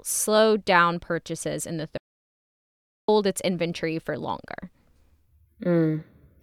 slow down purchases in the third hold its inventory for longer. Mm.